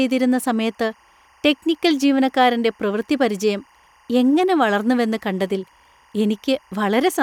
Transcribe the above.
ചെയ്തിരുന്ന സമയത്ത് ടെക്നിക്കൽ ജീവനക്കാരന്‍റെ പ്രവൃത്തിപരിചയം എങ്ങനെ വളർന്നുവെന്ന് കണ്ടതിൽ എനിക്ക് വളരെ